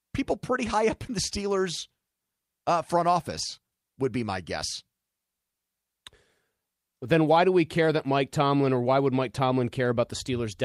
people pretty high up in the Steelers uh, front office, would be my guess. then why do we care that Mike Tomlin, or why would Mike Tomlin care about the Steelers'